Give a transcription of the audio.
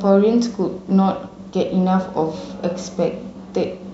Singaporeans could not get enough of unexpected